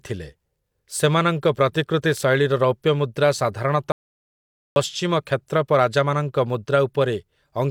କରିଥିଲେ; ସେମାନଙ୍କ ପ୍ରତିକୃତି ଶୈଳୀର ରୌପ୍ୟ ମୁଦ୍ରା ସାଧାରଣତଃ ପଶ୍ଚିମ କ୍ଷତ୍ରପ ରାଜାମାନଙ୍କ ମୁଦ୍ରା ଉପରେ